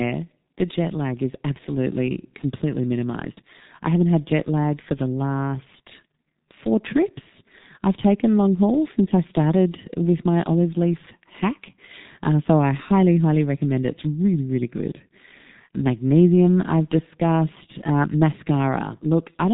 the jet lag is absolutely completely minimized. I haven't had jet lag for the last four trips. I've taken long haul since I started with my olive leaf hack, uh, so I highly, highly recommend it. It's really, really good. Magnesium, I've discussed. Uh, mascara. Look, I